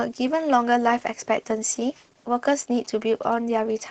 given longer life expectancy workers need to build on their retirement